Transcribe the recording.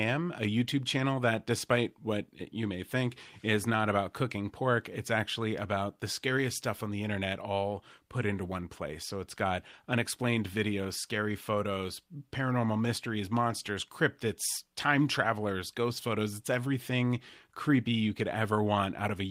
Ham, a YouTube channel that, despite what you may think, is not about cooking pork. It's actually about the scariest stuff on the internet all put into one place. So it's got unexplained videos, scary photos, paranormal mysteries, monsters, cryptids, time travelers, ghost photos. It's everything creepy you could ever want out of a